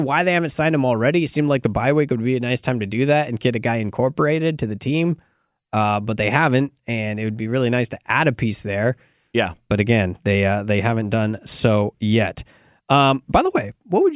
why they haven't signed him already. It seemed like the bye week would be a nice time to do that and get a guy incorporated to the team, uh, but they haven't. And it would be really nice to add a piece there. Yeah. But again, they uh, they haven't done so yet. Um, by the way, what would